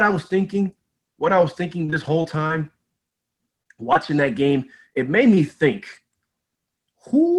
i was thinking what i was thinking this whole time watching that game it made me think who